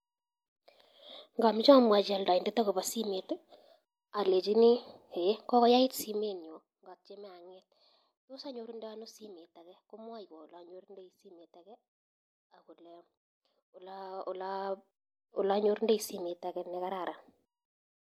Yon amoche amwochi alindet akobo simet alenyini kokoyait simenyun i,tos anyorunde anoo simetage, komwoon kole tos anyorundee anoo simetage ak oleanyorundoi simetage nekararan.